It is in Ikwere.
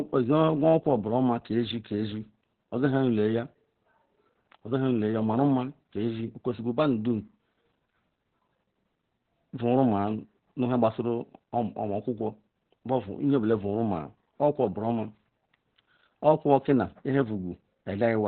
okwukwo buruoma kezi kezi oza henuleya oza henuleya omaruma kezi, okwesiri madu elum nzo omua nu nhe qbasuru oma. Okwukwo nyeobula nvu omua okwukwo buruoma, okwukwo kiya ahen vugu elike